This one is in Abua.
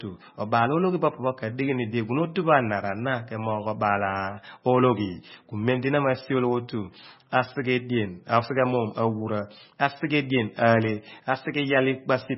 obaal ologhi pho opo pho ka dighi ni iraar di eghuun otu pho ana rana kemoogh obaal olooghi memdi na ma si ologhotu asighe edien asighe muum awuurah, asighe edien aleah aseghe iyaal ikpo a